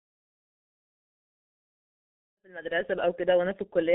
فهي لسه صغيرة يعني لسه في المدرسة بقى وكده وانا في الكلية